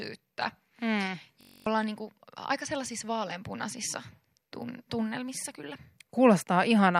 Hmm. ollaan niinku aika sellaisissa vaaleanpunaisissa tun- tunnelmissa kyllä. Kuulostaa ihanalta